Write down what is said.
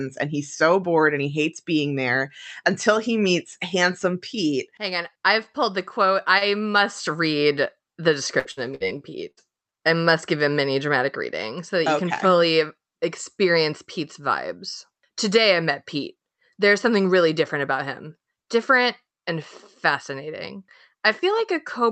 and he's so bored and he hates being there until he meets handsome pete hang on i've pulled the quote i must read the description of meeting pete i must give him many dramatic reading so that you okay. can fully experience pete's vibes today i met pete there's something really different about him different and fascinating. I feel like a cobra